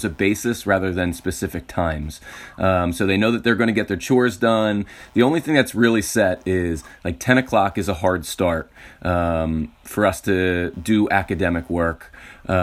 a basis rather than specific times. Um, so so they know that they're going to get their chores done. The only thing that's really set is like 10 o'clock is a hard start um, for us to do academic work